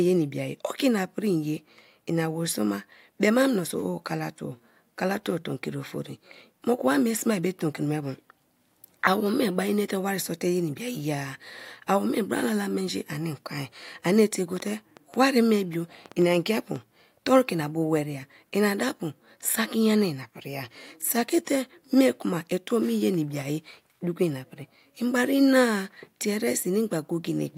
ye n a ibiai oki na pri en ye ina wosoma be ma minso o kala tuo, kalatuo tomkri ofri moku wa mie sme tomkri me bu awome bari inete wari sonte yena ibia ye a awome bra lala menji ani kon ani tie gote wara be bo inaagia pu toru ke inabu wari a ina daapu saki nyana a ina prii saki te me kuma ituo me iye na i bua duko ina prii bari ine-a tie eresi ini gha go-go yeen